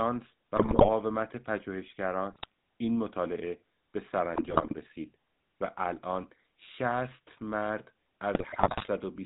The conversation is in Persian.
شانس و مقاومت پژوهشگران این مطالعه به سرانجام رسید و الان 60 مرد از 724